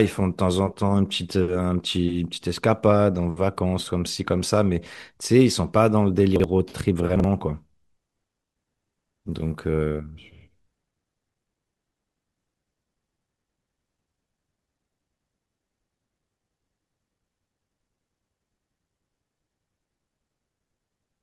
ils font de temps en temps une petite, euh, un petit, une petite escapade en vacances, comme ci, comme ça, mais tu sais, ils sont pas dans le délire road trip vraiment, quoi. Donc, euh,